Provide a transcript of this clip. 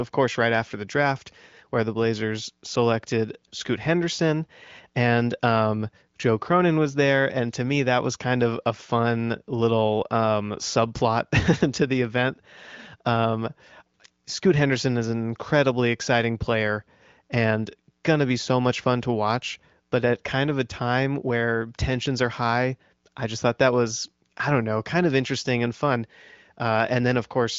of course, right after the draft where the Blazers selected Scoot Henderson and um, Joe Cronin was there. And to me, that was kind of a fun little um, subplot to the event. Um, Scoot Henderson is an incredibly exciting player and going to be so much fun to watch. But at kind of a time where tensions are high, I just thought that was I don't know, kind of interesting and fun. Uh, and then, of course,